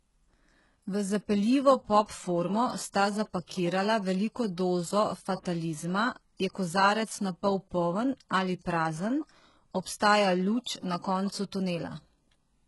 V zapeljivo pop formo sta zapakirala veliko dozo fatalizma, je kozarec napol poln ali prazen, obstaja luč na koncu tunela?